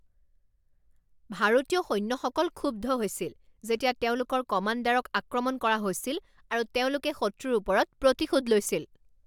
ভাৰতীয় সৈন্যসকল ক্ষুব্ধ হৈছিল যেতিয়া তেওঁলোকৰ কমাণ্ডাৰক আক্ৰমণ কৰা হৈছিল আৰু তেওঁলোকে শত্ৰুৰ ওপৰত প্ৰতিশোধ লৈছিল।